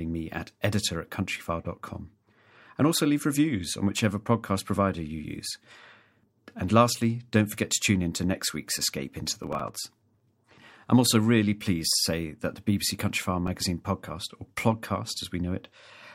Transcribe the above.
me at editor at countryfile.com. And also leave reviews on whichever podcast provider you use. And lastly, don't forget to tune in to next week's Escape into the Wilds. I'm also really pleased to say that the BBC Countryfile Magazine podcast, or podcast as we know it,